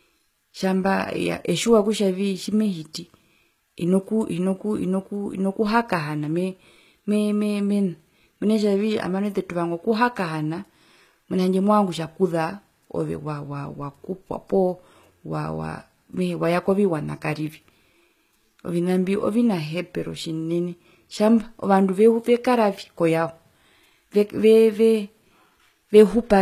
tjamba etjiwa kutjavii tjimehiti hina ku haina ku hina ku hina kuhakahana mee me me mena nambano ete tuvanga okuhakahana mena kutja movangakutja kuza ove wa wa wakupwa poo wa wa mehee waya koviwana karive. ovina mbi ovinahepero tjinene tjamba ovandu ve ve vekaravi koyao veve vehupavi